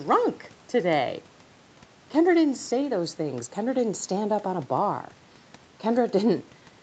drunk today. Kendra didn't say those things. Kendra didn't stand up on a bar. Kendra didn't